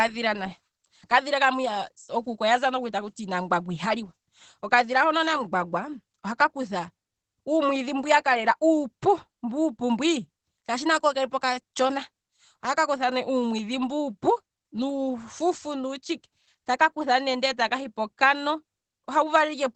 okadhila kamwe, okadhila kamwe, okuku oyaza nookuli taati namungwangwa iha liwa, okadhila hono namungwangwa ohaka kutha uumwidhi mbwiyaka lela uupu, mbu uupu mbwi, shaashi nako okelipo okatshona, ohaka kutha ne uumwidhi mbu uupu, nuufufu nuutshike. taka kutha ne nde taka hi pokano, ohawu valele ike